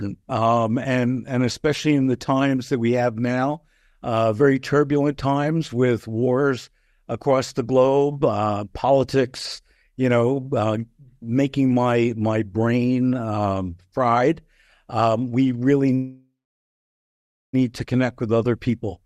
um, and and especially in the times that we have now, uh, very turbulent times with wars across the globe, uh, politics. You know, uh, making my my brain um, fried. Um, we really need to connect with other people